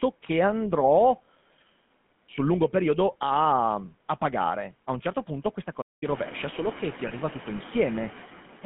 che andrò sul lungo periodo a, a, pagare. A un certo punto questa cosa rovescia, solo che ti arriva tutto insieme. E